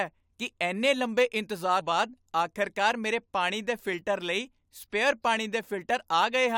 ਕੀ ਇੰਨੇ ਲੰਬੇ ਇੰਤਜ਼ਾਰ ਬਾਅਦ ਆਖ਼ਰਕਾਰ ਮੇਰੇ ਪਾਣੀ ਦੇ ਫਿਲਟਰ ਲਈ ਸਪੇਅਰ ਪਾਣੀ ਦੇ ਫਿਲਟਰ ਆ ਗਏ